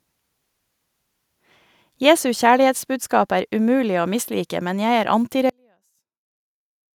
Jesu kjærlighetsbudskap er umulig å mislike, men jeg er antireligiøs.